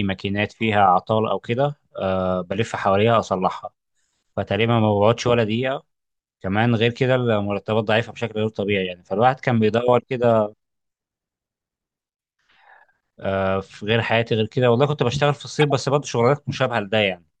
ماكينات فيها اعطال او كده أه بلف حواليها اصلحها فتقريبا ما بقعدش ولا دقيقه كمان غير كده المرتبات ضعيفه بشكل غير طبيعي يعني فالواحد كان بيدور كده آه، في غير حياتي غير كده والله كنت بشتغل في الصيف بس برضه شغلانات مشابهة لده يعني